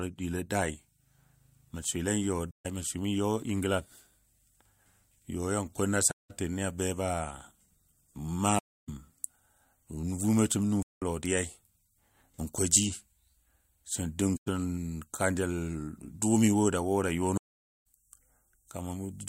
Mə swɨle n yɔ n yɔ n gəla n yɔ yan ko nasanatini be ba maa wumɔtəm nu lɔdiya n ko ji sən dəng sən kanjəl dʊʊni wo da wo da yɔ nən kaman